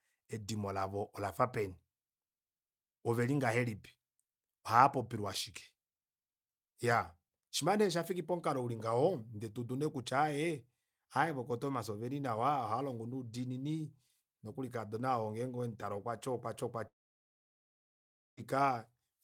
edimo lavo olafa peni oveli ngahelipi ohaapopilwa shike iyaa shima nee shafiki pomukalo uli ngaho ndee tuudu neekutya aaye aaye vokoo tomas oveli nawa ohaalongo nuudinini nokuli kaadona oo ngenge owemutale okwatya okwa